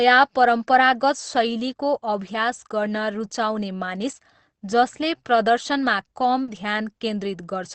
परम्परागत शैलीको अभ्यास गर्न रुचाउने मानिस, जसले प्रदर्शनमा कम ध्यान केन्द्रित गर्छन्,